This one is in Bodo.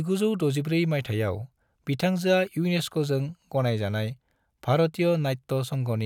1964 मायथाइयाव बिथांजोआ यूनेस्को जों गनायजानाय भारतीय नाट्य संघनि